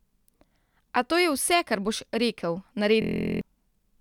A to je vse, kar boš rekel, naredil?